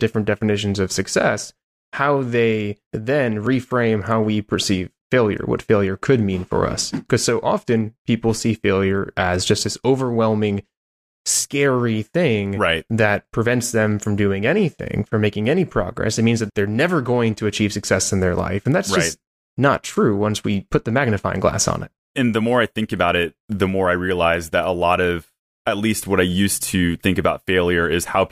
different definitions of success, how they then reframe how we perceive failure, what failure could mean for us. Because so often people see failure as just this overwhelming scary thing right. that prevents them from doing anything, from making any progress. It means that they're never going to achieve success in their life. And that's right. just not true once we put the magnifying glass on it. And the more I think about it, the more I realize that a lot of, at least what I used to think about failure is how